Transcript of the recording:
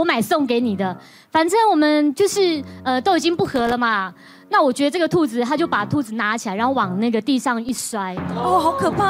买送给你的。反正我们就是呃都已经不和了嘛。那我觉得这个兔子，他就把兔子拿起来，然后往那个地上一摔，哦，好可怕！